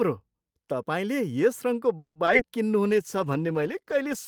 तपाईँले यस रङको बाइक किन्नुहुनेछ भन्ने मैले कहिल्यै